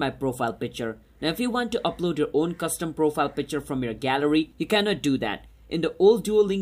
my profile picture. Now if you want to upload your own custom profile picture from your gallery you cannot do that. In the old Duolingo,